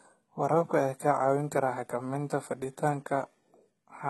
Waraabka ayaa kaa caawin kara xakamaynta fiditaanka